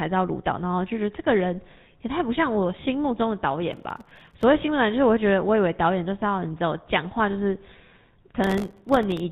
知道卢导，然后就觉得这个人也太不像我心目中的导演吧。所谓心目中的，就是我会觉得，我以为导演就是要你知道讲话就是可能问你一